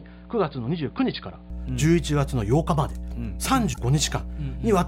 9月の29日から11月の8日まで、うん、35日間にわ